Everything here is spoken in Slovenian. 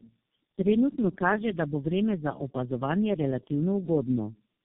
Trenutno kaže, da bo vreme za opazovanje relativno ugodno.